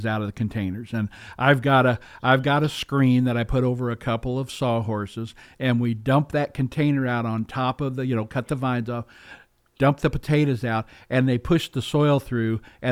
out of the containers. And I've got a I've got a screen that I put over a couple of sawhorses, and we dump that container out on top of the you know cut the vines off dump the potatoes out, and they push the soil through, and